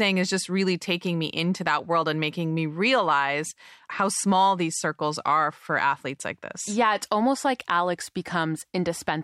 saying is just really taking me into that world and making me realize how small these circles are for athletes like this. Yeah, it's almost like Alex becomes indispensable